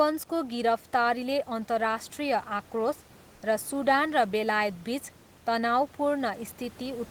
गिबन्सको गिरफ्तारीले अन्तर्राष्ट्रिय आक्रोश र सुडान र बेलायतबिच तनावपूर्ण स्थिति